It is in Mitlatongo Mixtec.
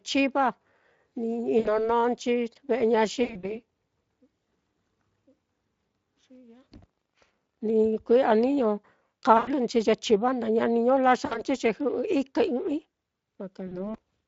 chiva, ni inonónchi ve'e ñayivi, kui'a niño kajlɨnchi ye chiva naá, ña niño layaanchi ye jɨꞌɨ ikai ɨ́ɨ́n ɨ́ɨ́n-i,